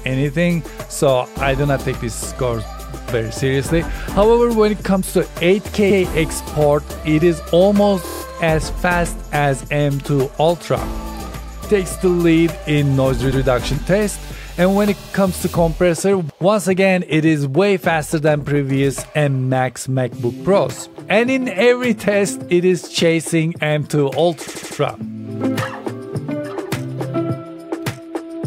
anything, so I do not take this score very seriously. However, when it comes to 8K export, it is almost as fast as M2 Ultra. Takes the lead in noise reduction test, and when it comes to compressor, once again, it is way faster than previous M Max MacBook Pros. And in every test, it is chasing M2 Ultra.